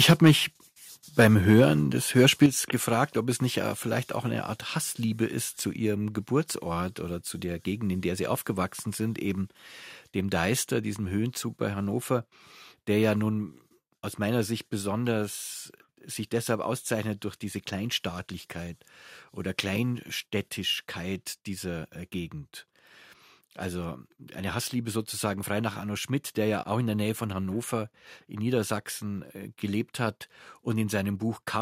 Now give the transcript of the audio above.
ich habe mich beim Hören des Hörspiels gefragt, ob es nicht äh, vielleicht auch eine Art Hassliebe ist zu ihrem Geburtsort oder zu der Gegend, in der sie aufgewachsen sind, eben dem Deister, diesem Höhenzug bei Hannover, der ja nun aus meiner Sicht besonders sich deshalb auszeichnet durch diese Kleinstaatlichkeit oder Kleinstädtischkeit dieser äh, Gegend. Also eine Hassliebe sozusagen frei nach Arno Schmidt, der ja auch in der Nähe von Hannover in Niedersachsen äh, gelebt hat und in seinem Buch